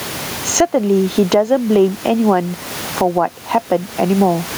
certainly he doesn't blame anyone for what happened anymore